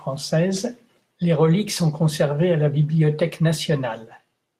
française, les reliques sont conservées à la Bibliothèque nationale.